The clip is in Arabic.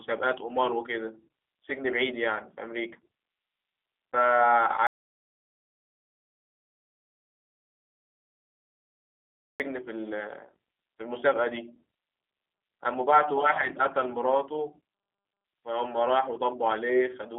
مسابقات قمار وكده سجن بعيد يعني في أمريكا فعارفين السجن في ال- في المسابقة دي قاموا بعتوا واحد قتل مراته فهم راحوا طبوا عليه خدوه